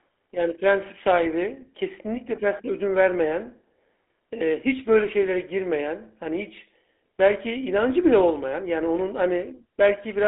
Yani prensip sahibi, kesinlikle prensip ödün vermeyen, e, hiç böyle şeylere girmeyen, hani hiç belki inancı bile olmayan, yani onun hani belki